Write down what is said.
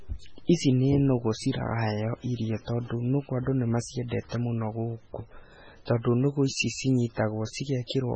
Ici nĩ nũgũ ciraheo irio tondũ andũ nĩmaciendete mũno gũkũ tondũ cinyitagwo cigekĩrwo